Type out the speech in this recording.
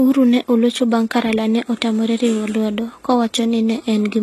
Uhuru ne olocho bang ' ka Raila ne otamore riwo lwedo, kowacho ni ne en gi